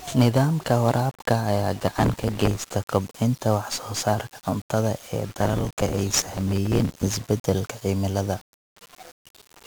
Nidaamka waraabka ayaa gacan ka geysta kobcinta wax soo saarka cuntada ee dalalka ay saameeyeen isbeddelka cimilada.